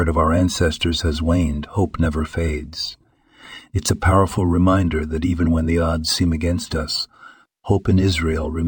of our ancestors has waned, hope never fades. It's a powerful reminder that even when the odds seem against us, hope in Israel